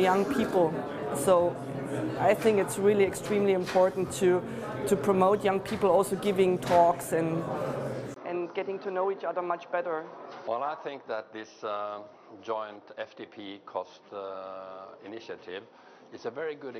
young people. So I think it's really extremely important to, to promote young people also giving talks and, and getting to know each other much better. Well, I think that this uh, joint FTP cost uh, initiative is a very good